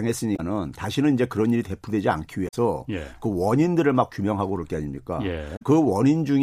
당했으니까는 다시는 이제 그런 일이 대풀되지 않기 위해서 예. 그 원인들을 막 규명하고 그럴 게 아닙니까? 예. 그 원인